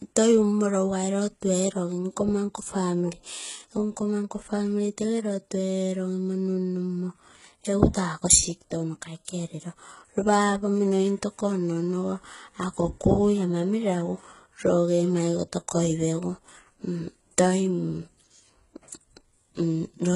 toi umo lougai lotu erogim nkoma nkoo family, nkoma nko family tepe loruu erogimo mm num numo egu takoo sick egu tou nokaike ropa apomino intoko ono onogo ako kugui ama meragu roge maigo tokoipegu, toi loo